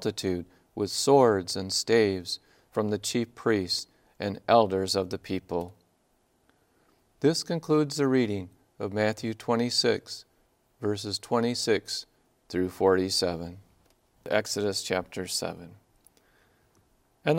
multitude with swords and staves from the chief priests and elders of the people. This concludes the reading of Matthew 26, verses 26 through 47. Exodus chapter 7. And